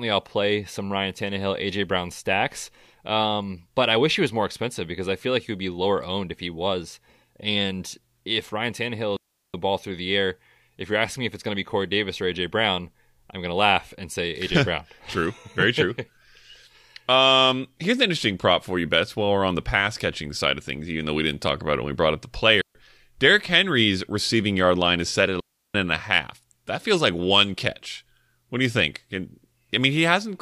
I'll play some Ryan Tannehill, AJ Brown stacks. Um, but I wish he was more expensive because I feel like he would be lower owned if he was. And if Ryan Tannehill the ball through the air, if you're asking me if it's going to be Corey Davis or AJ Brown, I'm going to laugh and say AJ Brown. true, very true. um, here's an interesting prop for you, Betz. While we're on the pass catching side of things, even though we didn't talk about it when we brought up the player, Derrick Henry's receiving yard line is set at and a half. That feels like one catch. What do you think? I mean, he hasn't